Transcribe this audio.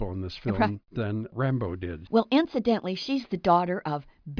in this film right. than Rambo did. Well, incidentally, she's the daughter of